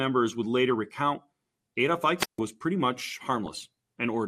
members would later recount, Adolf Eichmann was pretty much harmless and